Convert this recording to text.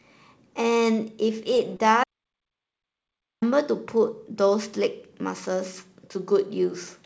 and if it does remember to put those leg muscles to good use